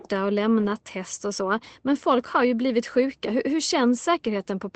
och lämna test och så. Men folk har ju blivit sjuka. Hur, hur känns säkerheten på